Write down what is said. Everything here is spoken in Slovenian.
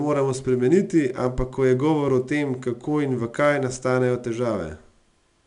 moramo spremeniti, ampak ko je govor o tem, kako in v kaj, nastanejo težave.